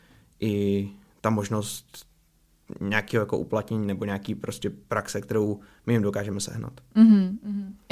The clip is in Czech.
i ta možnost nějakého jako uplatnění nebo nějaký prostě praxe, kterou my jim dokážeme sehnat. Mm-hmm.